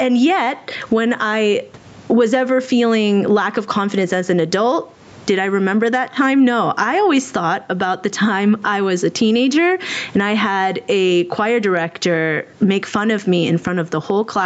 and yet when I was ever feeling lack of confidence as an adult, did I remember that time? No. I always thought about the time I was a teenager and I had a choir director make fun of me in front of the whole